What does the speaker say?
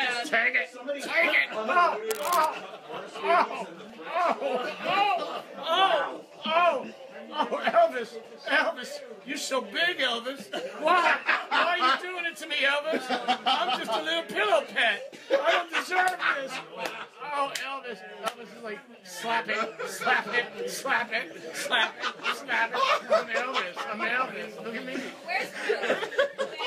just, Take it! Somebody Take it! Oh, oh, oh, oh, oh, oh, oh, Elvis, Elvis, you're so big, Elvis. Why? Why are you doing it to me, Elvis? I'm just a little pillow pet. I don't deserve this. Oh, Elvis. Elvis is like, slap it, slap it, slap it, slap it, slap it. I'm Elvis. I'm Elvis. Look at me. Where's Cleo?